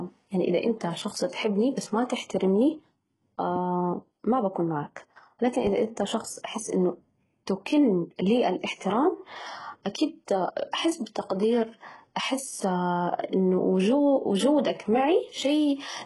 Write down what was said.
مهم جدًا، يعني إذا أنت شخص تحبني بس ما تحترمني ما بكون معاك، ولكن إذا أنت شخص أحس أنه تكن لي الاحترام أكيد أحس بالتقدير، أحس أنه وجودك معي شيء